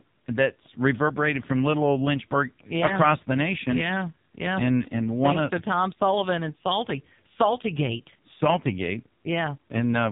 that's reverberated from little old Lynchburg yeah. across the nation. Yeah, yeah. And and one thanks of, to Tom Sullivan and Salty Saltygate. Saltygate. Yeah. And uh,